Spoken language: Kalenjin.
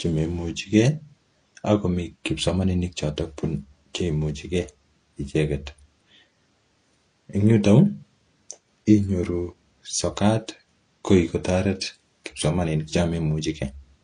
chemaimuchige ak komi kipsomaninik choto chemaimuchige icheget. En yuto inyoru sokat kogikotoret kipsomaninik chon maimuchige